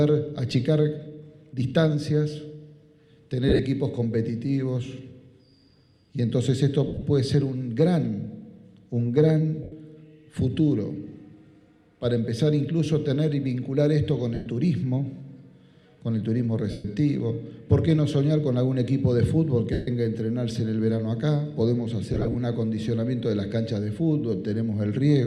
poder achicar distancias, tener equipos competitivos, y entonces esto puede ser un gran, un gran futuro para empezar incluso a tener y vincular esto con turismo, con el turismo receptivo. ¿Por qué no soñar con algún equipo de fútbol que venga a entrenarse en el verano acá? Podemos hacer algún acondicionamiento de las canchas de fútbol, tenemos el riego.